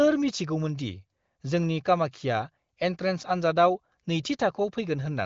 सोर मिथिगौमोनदि जोंनि कामाक्षीया एन्ट्रेन्स आनजादाव नैथि थाखोआव फैगोन होन्नानै?